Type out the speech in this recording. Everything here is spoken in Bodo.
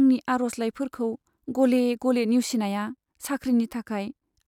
आंनि आर'जलाइफोरखौ गले गले नेवसिनाया साख्रिनि थाखाय